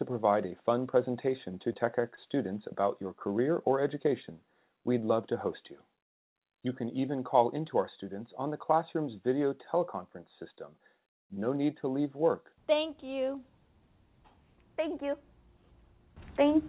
to provide a fun presentation to TechEx students about your career or education, we'd love to host you. You can even call into our students on the classroom's video teleconference system. No need to leave work. Thank you. Thank you. Thank